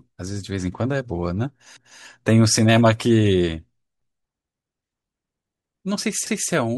às vezes de vez em quando é boa, né? Tem um cinema que Não sei se é um